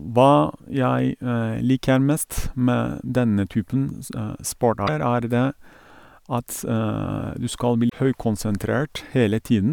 jeg liker mest med denne typen s sportarter, er det at du skal høykonsentrert hele tiden.